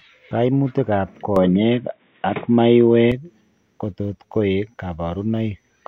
Kaimutik ab konyeek ak maiwek kotot koik kabarunoik